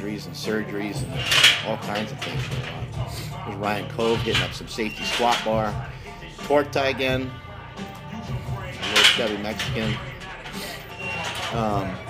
and surgeries and all kinds of things going on. There's Ryan Cove getting up some safety squat bar. Torta again, little chubby Mexican. Um,